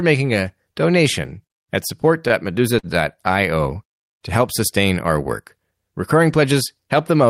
making a donation at support.meduza.io to help sustain our work. Recurring pledges help the